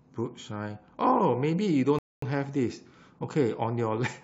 boot shine oh maybe you don't have this okay on your la~